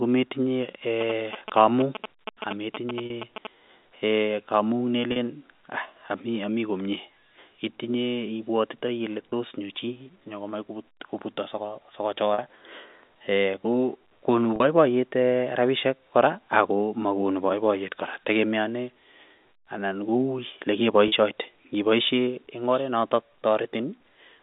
kometinyee kamu ametinye kamu meleen aa ami- ami komye, itinye ipwotitai ile tos mi chii nekamache koputo soko sokochora, ko konu paipayet rapishek kora ako makonu paipaiyet kora, tekemeane anan ko uui lekepaishate, ng'ipaishe ing' oret notok taretin,